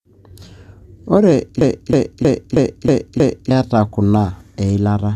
ore keeta kuna; eilata.